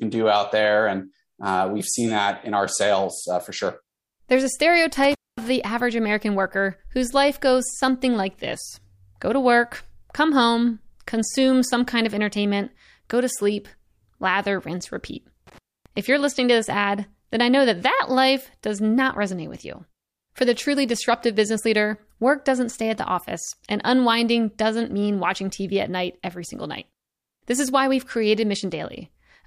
can do out there. And uh, we've seen that in our sales uh, for sure. There's a stereotype the average American worker whose life goes something like this go to work, come home, consume some kind of entertainment, go to sleep, lather, rinse, repeat. If you're listening to this ad, then I know that that life does not resonate with you. For the truly disruptive business leader, work doesn't stay at the office, and unwinding doesn't mean watching TV at night every single night. This is why we've created Mission Daily,